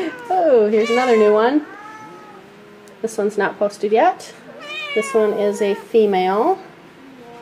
oh, here's another new one. This one's not posted yet. This one is a female.